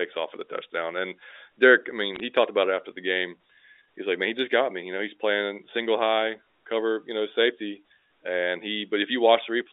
takes off for the touchdown. And Derek, I mean, he talked about it after the game. He's like, man, he just got me. You know, he's playing single high cover, you know, safety. And he, but if you watch the replay,